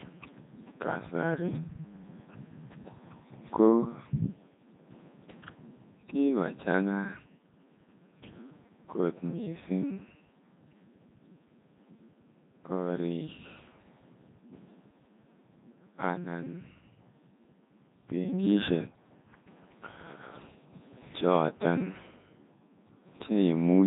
kasari ko kikochanga kot mising korik anan benkisiek choton Che imuche